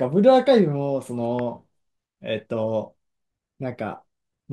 か、ブルーアーカイブも、その、えっと、なんか、